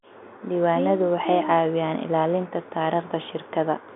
Diiwaanadu waxay caawiyaan ilaalinta taariikhda shirkadda.